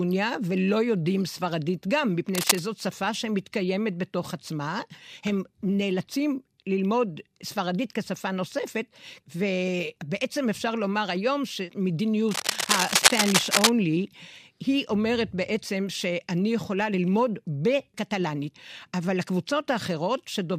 ולא יודעים ספרדית גם, מפני שזאת שפה שמתקיימת בתוך עצמה. הם נאלצים ללמוד ספרדית כשפה נוספת, ובעצם אפשר לומר היום שמדיניות ה-Spanish only, היא אומרת בעצם שאני יכולה ללמוד בקטלנית, אבל הקבוצות האחרות שדוברות